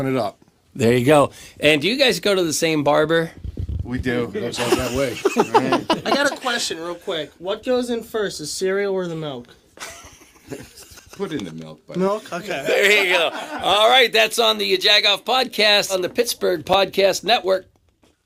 it up. There you go. And do you guys go to the same barber? We do. Looks like that way. I got a question, real quick. What goes in first, the cereal or the milk? Put in the milk. Buddy. Milk? Okay. There you go. All right. That's on the Jagoff podcast on the Pittsburgh Podcast Network.